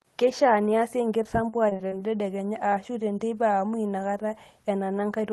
Keishaa neiaasi ekisampuare tentedekenya ashuu tenteipa amuu inakata enana